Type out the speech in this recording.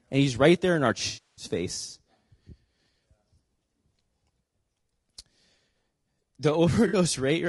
and he's right there in our children's face. the overdose rate